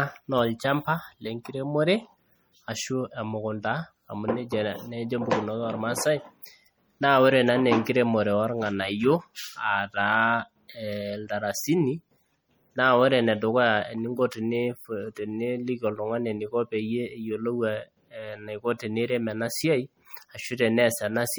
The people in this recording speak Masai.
naa olchamba lenkiremore ashuu olchamba amu nejia naa ejo irmaasai naa olchamba lornganayio aaata iltarasini naa ore enedukuya teniyieu niliki oltung'ani eneiko teneirem ena siai